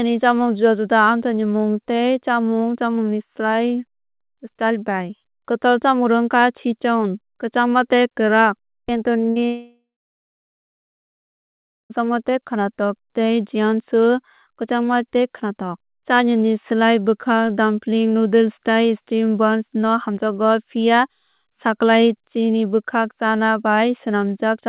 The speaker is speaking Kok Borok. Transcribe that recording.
ni chamung juda juda amchai ni mwng tei chámung chámung ni style bai. Kwtal chamungrok wngkha sichuan kwchangma tei kwrak cantonese kwchangma tei khwnathok tei jiangsu kwchangma tei khwnathok. Chinani slai bwkha dumpling noodles tei steamed buns no hamjakgo phiya sakhlai chini bwkhak chana bai swnamjak